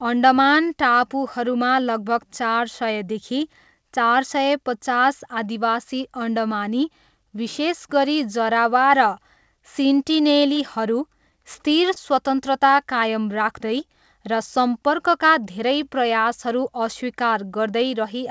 अन्डमान टापुहरूमा लगभग चार सयदेखि चार सय पचास आदिवासी अन्डमानी, विशेष गरी, जरावा र सेन्टिनेलीहरू, स्थिर स्वतन्त्रता कायम राख्दै र सम्पर्कका धेरै प्रयासहरू अस्वीकार गर्दै